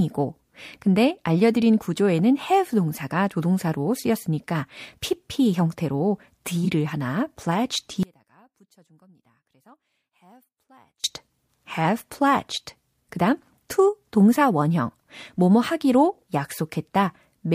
근데 알려드린 구조에는 have 동사가 조동사로 쓰였으니까 pp 형태로 d를 하나 pledge d에다가 붙여준 겁니다. 그래서 have pledged, have pledged. 그 다음 to 동사 원형 뭐뭐 하기로 약속했다,